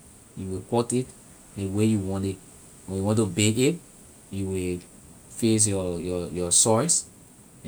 you cut it ley way you want it when you want to bake it you will fix your your your sauce